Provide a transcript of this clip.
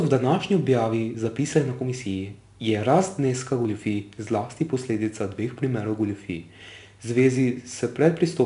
v današnji objavi zapisali na komisiji, je rast zneska goljufij zlasti posledica dveh primerov goljufij v zvezi s predpristopnimi